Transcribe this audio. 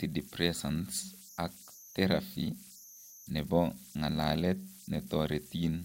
antidepresants ak teraphy nebo ng'alalet netoretin